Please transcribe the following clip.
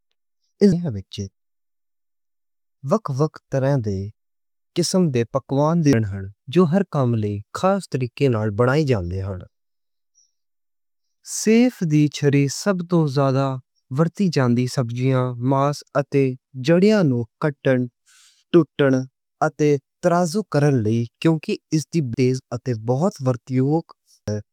اس دنیا وچ وکھ وکھ طرحاں دے قسم پکوان ہن۔ جو ہر کم لئی خاص طریقے نال ورتے جاندے ہن۔ شیف دی چھری سب توں زیادہ ورتی جاندی سبزیاں، ماس اتے جڑیاں نوں کٹن، چھلّن اتے تراش کرن لئی۔ کیونکہ اس دی تیز اتے بہت ورتی جاندی اے۔